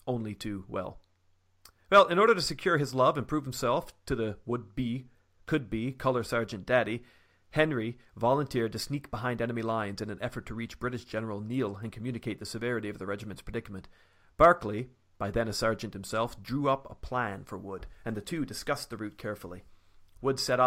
only too well. Well, in order to secure his love and prove himself to the would be, could be, colour sergeant daddy, Henry volunteered to sneak behind enemy lines in an effort to reach British General Neill and communicate the severity of the regiment's predicament. Barclay, by then, a sergeant himself drew up a plan for Wood, and the two discussed the route carefully. Wood set